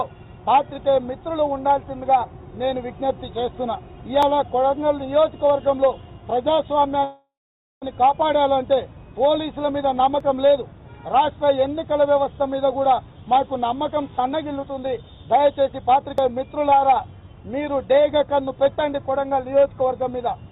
పాత్రికేయ మిత్రులు ఉండాల్సిందిగా నేను విజ్ఞప్తి చేస్తున్నా ఇవాళ కొడంగల్ నియోజకవర్గంలో ప్రజాస్వామ్యాన్ని కాపాడాలంటే పోలీసుల మీద నమ్మకం లేదు రాష్ట్ర ఎన్నికల వ్యవస్థ మీద కూడా మాకు నమ్మకం సన్నగిల్లుతుంది దయచేసి పాత్రిక మిత్రులారా మీరు డేగ కన్ను పెట్టండి కొడంగల్ నియోజకవర్గం మీద